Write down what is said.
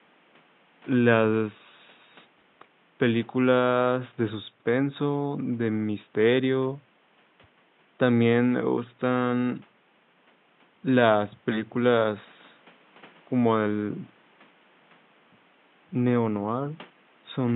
las películas de suspenso, de misterio. También me gustan las películas como el neo-noir. Son,